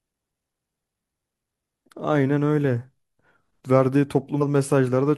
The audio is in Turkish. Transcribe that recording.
Aynen öyle. Verdiği toplumsal mesajları da